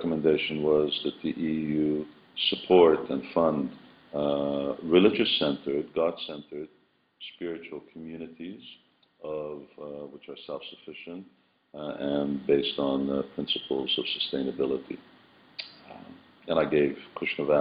recommendation was that the EU support and fund uh, religious-centered, God-centered, spiritual communities of uh, which are self-sufficient, uh, and based on the principles of sustainability. Um, and I gave Krishna